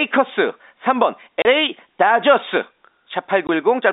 레이커스 3번 LA 다저스 샵8910 짧은